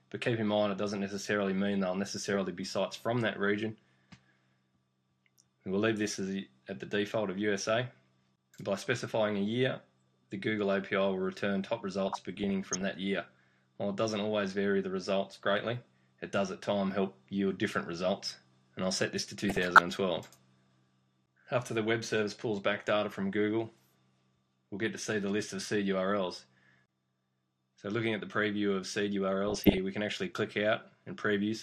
But keep in mind, it doesn't necessarily mean they'll necessarily be sites from that region. we'll leave this the, at the default of USA. by specifying a year, the Google API will return top results beginning from that year. While it doesn't always vary the results greatly, it does at times help yield different results and I'll set this to 2012. After the web service pulls back data from Google, we'll get to see the list of seed URLs. So looking at the preview of seed URLs here, we can actually click out and preview